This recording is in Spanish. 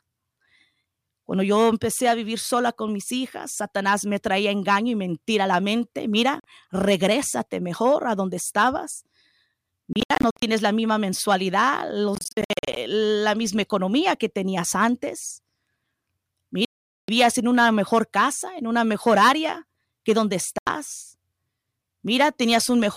cuando yo empecé a vivir sola con mis hijas, Satanás me traía engaño y mentira a la mente. Mira, regrésate mejor a donde estabas. Mira, no tienes la misma mensualidad, los, eh, la misma economía que tenías antes. Mira, vivías en una mejor casa, en una mejor área que donde estás. Mira, tenías un mejor